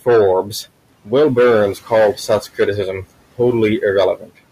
"Forbes", Will Burns called such criticism "totally irrelevant".